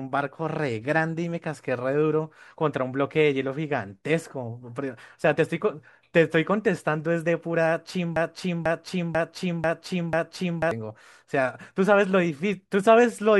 un barco re grande y me casqué re duro contra un bloque de hielo gigantesco. Pero, O sea, te estoy, co- te estoy contestando es de pura chimba tengo. O sea, tú sabes lo difícil, tú sabes lo